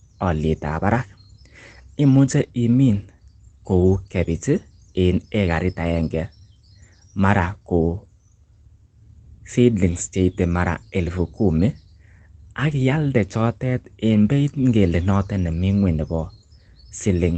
olyet ab barak imuch eimin kou, kebech en ekaret agenge mara ko seedlings che mara koite elfu kumi ak ialde chotet en beit ngele notet nemi ng'weny nebo siling